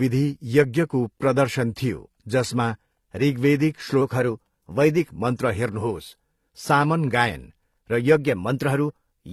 विधि यज्ञको प्रदर्शन थियो जसमा ऋग्वेदिक श्लोकहरू वैदिक मन्त्र हेर्नुहोस्, सामन गायन र यज्ञ मन्त्रहरू,